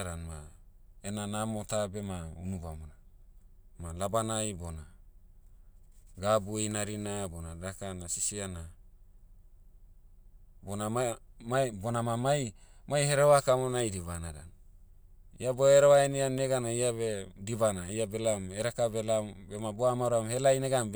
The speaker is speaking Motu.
dan ma, ena namo ta beh ma unu bamona. Ma labanai bona, gabu inarina bona daka na sisia na, bona ma- ma- bona ma mai- mai hereva kamonai dibana dan. Ia bo'hereva heniam neganai ia beh dibana ia beh laom edeka beh laom bema bo'hamaoroam helai negan